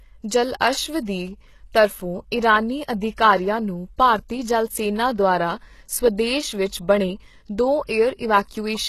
ਜਲਅਸ਼ਵ ਦੀ ਤਰਫੋਂ ਇਰਾਨੀ ਅਧਿਕਾਰੀਆਂ ਨੂੰ ਭਾਰਤੀ ਜਲ ਸੈਨਾ ਦੁਆਰਾ ਸਵਦੇਸ਼ ਵਿੱਚ ਬਣੇ ਦੋ ਏਅਰ ਇਵੈਕੀਊਏਸ਼ਨ